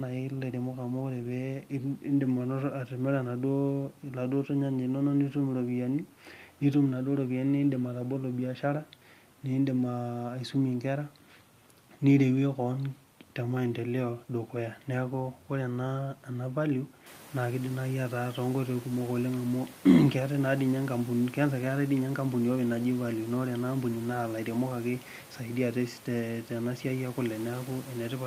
ilairemok amu ore pee indim ainoto atimira iladuo nyanya linonok nitum iropiyiani niindim atobolo biashara niindim aisumie inkera ,nirewie keon temaendeleo dukuya neeku ore ena valeu keidim naaji ataa tonkoitoyi kumok oleng amu keetai na sininye inkampunini keetai dii ninye enkampuni openy naaji Value naa ore enaampuni naa ilairemok eisaidia tenasiai ekule neeku enetipat